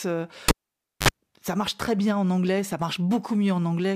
euh, ça marche très bien en anglais, ça marche beaucoup mieux en anglais